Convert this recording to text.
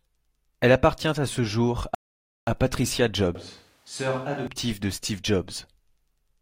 Elle appartient à ce jour à Patricia Jobs, sœur adoptive de Steve Jobs.